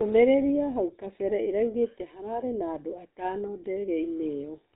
Ndũmĩrĩri ya hau mbere ĩraugĩte hararĩ na andũ atano ndegeinĩ ĩyo.